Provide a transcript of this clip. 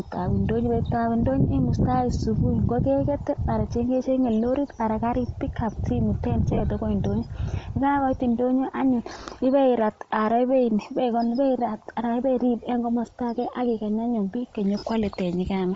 ab ndonyo. Betut ab ndonyo imustaen subui ngo kegete anan kecheng'e lorit anan garit pick-up simuten icheget agoi ndonyo. Ye kagoit ndonyo anyun ibeirat anan ibeirib en komoosta age ak igany anyun biik che nyo koale tinyigano.